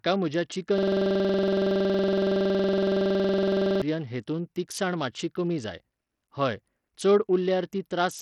म्हज्या chicken Manchurian हेतूंत तिखसाण मात्शी कमी जाय. हय, चड उरल्यार ती त्रास